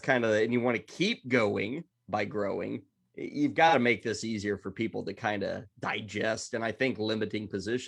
kind of and you want to keep going by growing, you've got to make this easier for people to kind of digest. And I think limiting positions